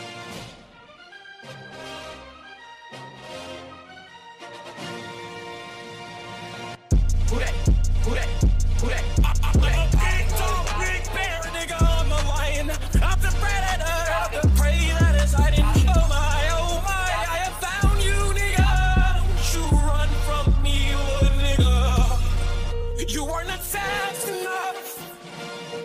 Who that? Who that? Who that? I, am a big dog, big bear, nigga, I'm a lion. I'm the predator, I'm the prey that is hiding. Oh my, oh my, I have found you, nigga. Don't you run from me, nigga. You are not fast enough.